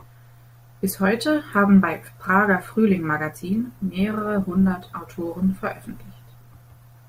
Bis heute haben bei Prager-Frühling-Magazin mehrere hundert Autoren veröffentlicht.